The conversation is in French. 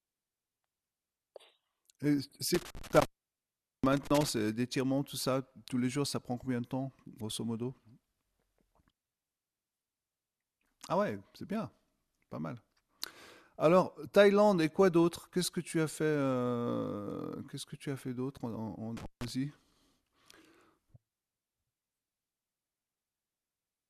Et c'est c'est d'étirement, tout ça, tous les jours, ça prend combien de temps, grosso modo? Ah ouais, c'est bien, pas mal. Alors, Thaïlande et quoi d'autre? Qu'est-ce que tu as fait, euh, qu'est-ce que tu as fait d'autre en, en- Asie?